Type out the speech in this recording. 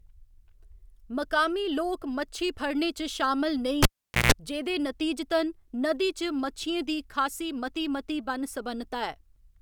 मकामी लोक मच्छी फड़ने च शामल नेईं जेह्‌दे नतीजतन नदी च मच्छियें दी खासी मती मती बन्न सबन्नता ऐ।